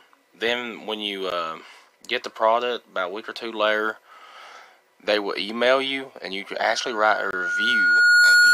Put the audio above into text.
Then when you... Uh, get the product about a week or two later they will email you, and you can actually write a review on